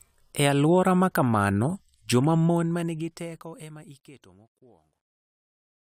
E alwora ma kamano, joma mon ma nigi teko ema iketo mokwongo.